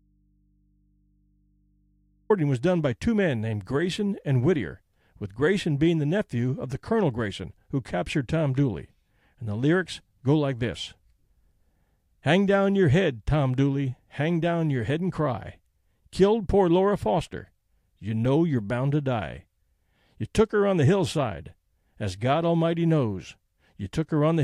Dooley. recording was done by two men named Grayson and Whitter, with Grayson being the nephew of the Colonel Grayson who captured Tom Dooley. And the lyrics go like this Hang down your head, Tom Dooley, hang down your head and cry. Killed poor Laura Foster. You know you're bound to die. You took her on the hillside, as God Almighty knows. You took her on the